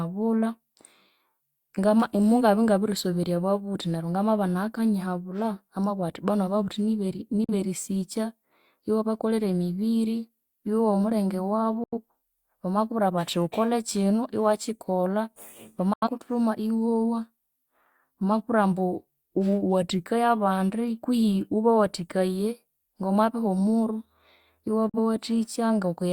ngama, mungabya ingabisoberya ababuthi neryo ngamabana eyakanyihabulha amabugha athi bbwanu ababuthi nib'e nib'erisikya, iwabakolhera emibiri, iwowa omulhenge w'abo, bamakubwira bathi wukolhe kino, iwakikolha bamakuthuma iwowa, bamakubwira ambu wu- wuwathikaye abandi kwihi wubawathikaye ng'omo bihumulho iwabawathikya